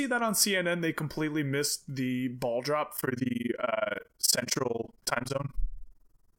that on CNN they completely missed the ball drop for the uh, central time zone?